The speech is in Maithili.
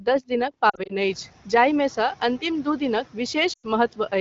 दस दिनक पाबनि अछि, जाहिमे सँ अन्तिम दू दिनक विशेष महत्व